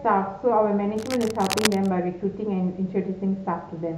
staff so our management is helping them by recruiting and introducing staff to them